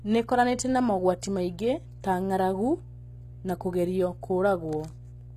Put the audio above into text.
Nĩkoranĩte na mogwati maingĩ ta ng'arangu na kũgerio kũragwo